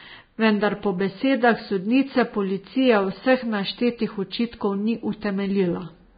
Vendar po besedah sodnice policija vseh naštetih očitkov ni utemeljila.